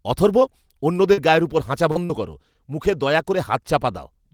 অথর্ব অন্যদের গায়ের ওপর হাঁচা বন্ধ করো। মুখে দয়া করে হাত চাপা দাও।